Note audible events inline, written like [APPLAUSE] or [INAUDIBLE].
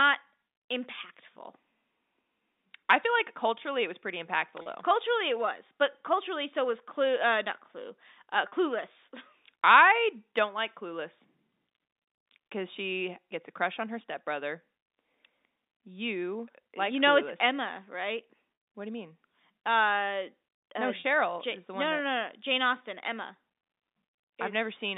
not impactful. I feel like culturally it was pretty impactful though. Culturally it was, but culturally so was Clue. Uh, not Clue. Uh, Clueless. [LAUGHS] I don't like Clueless because she gets a crush on her stepbrother. You uh, like you know Clueless. it's Emma, right? What do you mean? Uh, uh no, Cheryl J- is the one. No, that- no, no, no, Jane Austen, Emma. I've never seen